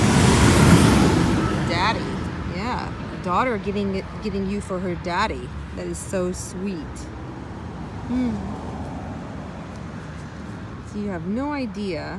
Daddy, yeah. Daughter getting, getting you for her daddy. That is so sweet. Hmm you have no idea